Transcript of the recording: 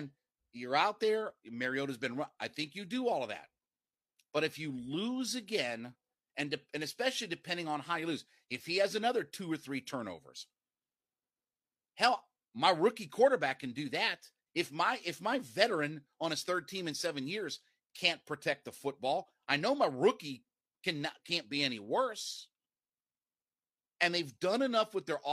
you're out there. Mariota's been. I think you do all of that. But if you lose again, and de- and especially depending on how you lose. If he has another two or three turnovers, hell, my rookie quarterback can do that. If my if my veteran on his third team in seven years can't protect the football, I know my rookie not can't be any worse. And they've done enough with their